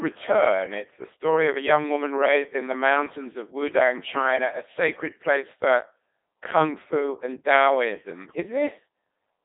Return. It's the story of a young woman raised in the mountains of Wudang, China, a sacred place for Kung Fu and Taoism. Is this